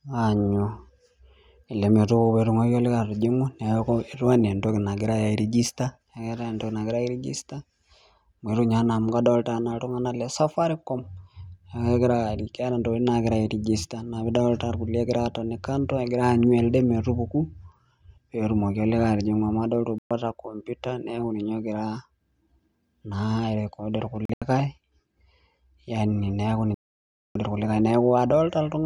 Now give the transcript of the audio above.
aanyu ele metupuku petumoki olikae atijing'u neeku etiu anaa entoki nagirae airijista neeku keetae entoki nagirae aerijista amu etu inye anaa amu kadolita iltung'anak le safaricom nekegira ari keeta intokiting naagira aerijista ina pidolta irkulie ekira atoni kando egira aanyu elde metupuku petumoki olikae atijing'u amu adolta obo oota computer neaku ninye ogira uh naa ae record irkulikae yani neeku ninye irkulikae neeku adolta iltung'anak